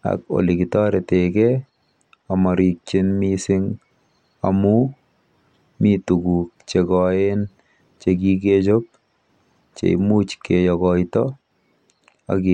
ak olekitoretekei amarikyin mising amu mi tuguk chekoen chekikechob cheimuch keyokoito